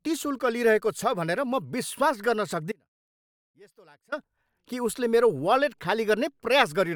शुल्क लिइरहेको छ भनेर म विश्वास गर्न सक्दिन! कि उसले मेरो वालेट खाली गर्ने प्रयास